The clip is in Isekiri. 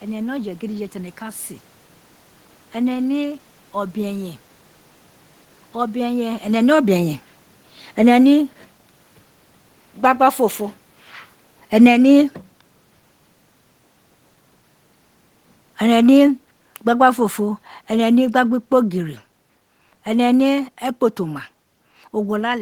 ẹnẹ ne oje gidije ti ene ka se ẹnẹ ni obe- ẹyẹn, ẹnẹ no be-yẹn ẹnẹ ne igbagba ofofo, ẹnẹ ne enẹ ne igbagba-ikpogin enẹ ne empoto-uma, ogolule